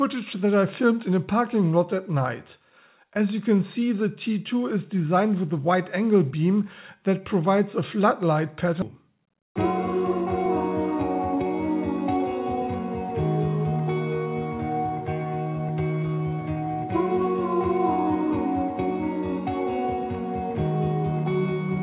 footage that I filmed in a parking lot at night. As you can see, the T2 is designed with a wide angle beam that provides a floodlight pattern view.